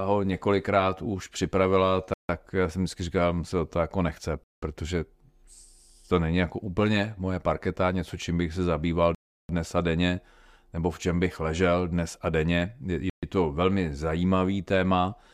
ho několikrát už připravila, tak já jsem vždycky říkal, že se to jako nechce, protože to není jako úplně moje parketa, něco, čím bych se zabýval dnes a denně, nebo v čem bych ležel dnes a denně. Je, je to velmi zajímavý téma,